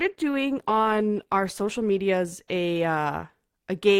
doing on our social medias a uh, a game